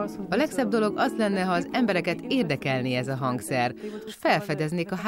A legszebb dolog az lenne, ha az embereket érdekelni ez a hangszer, felfedeznék a